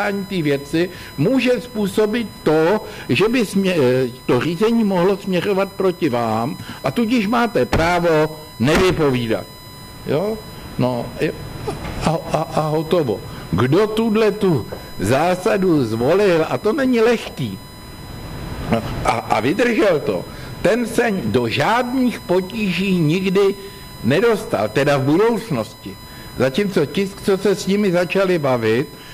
té věci může způsobit to, že by smě, to řízení mohlo směřovat proti vám a tudíž máte právo nevypovídat. Jo? No, jo a, a, a hotovo. Kdo tuhle tu zásadu zvolil, a to není lehký, No, a, a vydržel to. Ten se do žádných potíží nikdy nedostal, teda v budoucnosti. Zatímco ti, co se s nimi začali bavit,